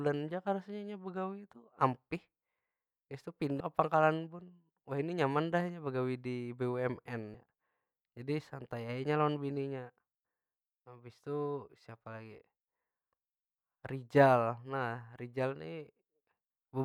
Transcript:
bulan ja kah rasanya inya begawi, ampih. Habis tu pindah ke pangkalan bun. Wahini nyaman dah inya begawi di bumn. Jadi santai ai inya lawan bininya. Habis tu siapa lagi? Rizal, nah rizal ni